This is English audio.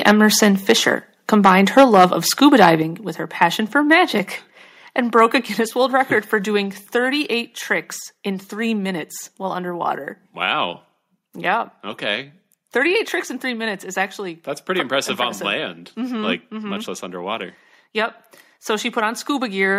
Emerson Fisher combined her love of scuba diving with her passion for magic and broke a Guinness World Record for doing 38 tricks in 3 minutes while underwater. Wow. Yeah. Okay. 38 tricks in 3 minutes is actually That's pretty impressive, impressive. on land, mm-hmm, like mm-hmm. much less underwater. Yep. So she put on scuba gear